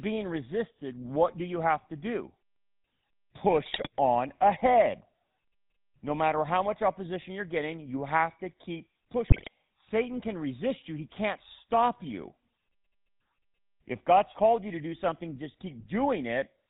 being resisted, what do you have to do? Push on ahead. No matter how much opposition you're getting, you have to keep pushing. Satan can resist you, he can't stop you. If God's called you to do something, just keep doing it